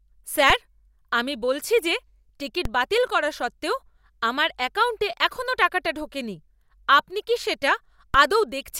Sir! আমি বলছি যে টিকিট বাতিল করা সত্ত্বেও আমার অ্যাকাউন্টে এখনও টাকাটা ঢোকেনি। আপনি কি এটা আদৌ দেখছেন?